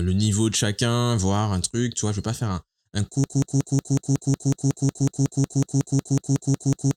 le niveau de chacun, voir un truc. Tu vois, je veux pas faire un, cours